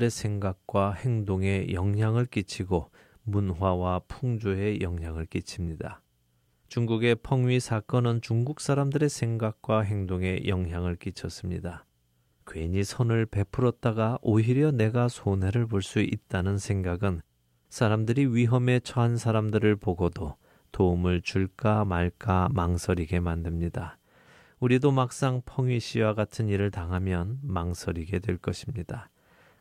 생각과 행동에 영향을 끼치고 문화와 풍조에 영향을 끼칩니다. 중국의 펑위 사건은 중국 사람들의 생각과 행동에 영향을 끼쳤습니다. 괜히 선을 베풀었다가 오히려 내가 손해를 볼 수 있다는 생각은 사람들이 위험에 처한 사람들을 보고도 도움을 줄까 말까 망설이게 만듭니다. 우리도 막상 펑위 씨와 같은 일을 당하면 망설이게 될 것입니다.